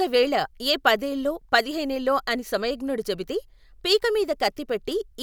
ఒకవేళ ఏ పదేళ్ళో, పదిహేనేళ్ళో అని సమయజ్ఞుడు చెబితే పీకమీద కత్తిపెట్టి